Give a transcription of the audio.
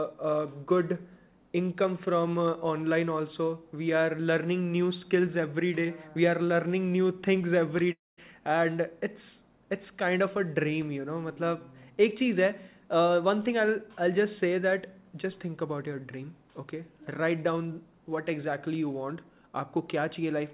uh, a good income from uh, online also we are learning new skills every day yeah. we are learning new things every and it's it's kind of a dream you know मतलब एक चीज़ है thing i'll i'll just say that just think about your dream okay yeah. write down what exactly you want आपको क्या चाहिए life